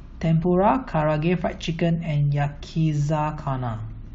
Tempura Karaage Fried Chicken and Yakizakana